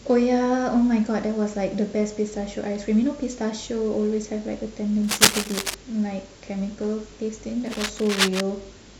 orh ya oh my god that was like the best pistachio ice cream you know pistachio always have like a tendency to be like chemical tasting that was so real